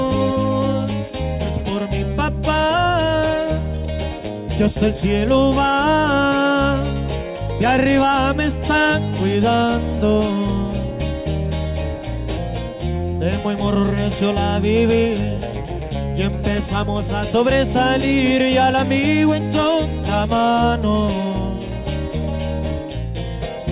que hasta el cielo va y arriba me están cuidando. De muy recio la vivir y empezamos a sobresalir y al amigo en la mano.